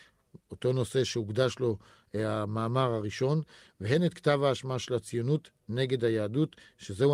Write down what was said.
אותו נושא שהוקדש לו אה, המאמר הראשון, והן את כתב האשמה של הציונות נגד היהדות, שזהו